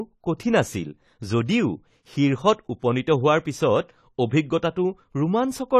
কঠিন আছিল যদিও শীৰ্ষত উপনীত হোৱাৰ পিছত অভিজ্ঞতাটো ৰোমাঞ্চকৰ